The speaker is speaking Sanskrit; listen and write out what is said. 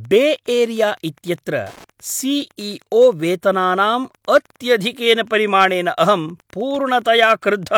बेएरिया इत्यत्र सी ई ओ वेतनानाम् अत्यधिकेन परिमाणेन अहं पूर्णतया क्रुद्धः